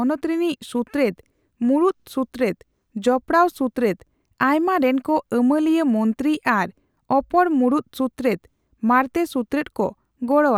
ᱛᱷᱚᱱᱚᱛ ᱨᱤᱱᱤᱡ ᱥᱩᱛᱨᱮᱫ, ᱢᱩᱬᱩᱫ ᱥᱩᱛᱨᱮᱫ, ᱡᱚᱯᱲᱟᱣ ᱥᱩᱛᱨᱮᱫ ᱟᱭᱢᱟ ᱨᱮᱱᱠ ᱟᱹᱢᱟᱹᱞᱤᱭᱟᱹ ᱢᱚᱱᱛᱨᱤ ᱟᱨ ᱚᱯᱚᱨ ᱢᱩᱬᱩᱛ ᱥᱩᱛᱨᱮᱫ/ᱢᱟᱬᱛᱮ ᱥᱩᱛᱨᱮᱫ ᱠᱚ ᱜᱚᱲᱚ